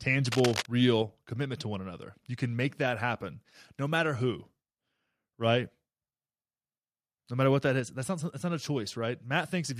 tangible, real commitment to one another. You can make that happen no matter who, right? no matter what that is. That's not that's not a choice, right? Matt thinks if